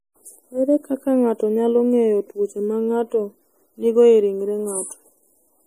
Ere kaka ng’ato nyalo ng’eyo tuoche ma ng’ato nigo e ringre ng’ato?